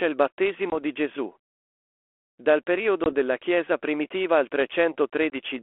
il battesimo di Gesù. Dal periodo della Chiesa primitiva al 313